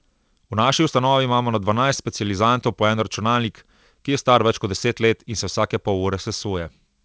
V naši ustanovi imamo na dvanajst specializantov po en računalnik, ki je star več kot deset let in se vsake pol ure sesuje.